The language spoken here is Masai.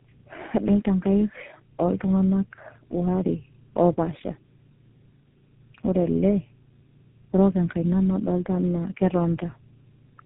adolta nkaik oltung'anak ware opaasha ore ele orok enkaina nadolta enaa ketonita